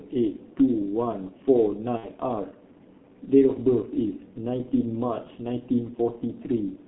eight two one four nine R date of birth is nineteen March nineteen forty three